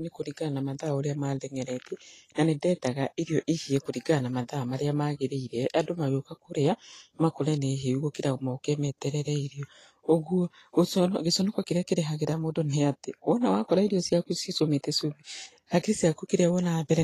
nĩ kũringana na mathaa ũrĩa mandenyeretie, na nĩ ndendaga irio ihĩe kũringana na mathaa marĩa magarĩire. Andũ magĩũka kũrĩa, makore nĩ hĩu, gũkĩra moke meterere irio. Kũguo, gĩconoko kĩrĩa kĩrehagĩra mũndũ nĩ atĩ, wona wakora irio ciaku cicamĩte cumbĩ, hakiri ciaku kĩrĩa wonaga mbere